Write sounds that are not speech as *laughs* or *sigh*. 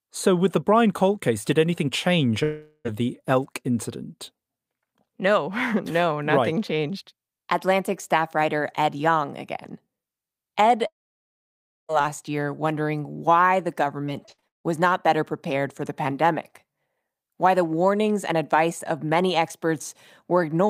so, with the Brian Kalt case, did anything change the elk incident? No, *laughs* no, nothing right. changed. Atlantic staff writer Ed Yong again. Ed last year wondering why the government was not better prepared for the pandemic, why the warnings and advice of many experts were